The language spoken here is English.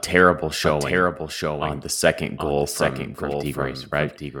a terrible showing on the second goal from from Tigres,